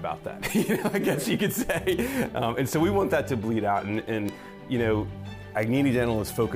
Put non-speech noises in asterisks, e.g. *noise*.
about that, *laughs* you know, I guess you could say. Um, and so we want that to bleed out. And, and you know, Agnini Dental is focused